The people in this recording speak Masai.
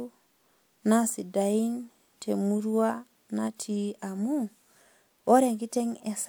naa sidain temurua natii amu, ore enkiteng'